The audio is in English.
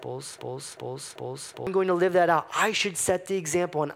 disciples. going to live that out, I should set the example and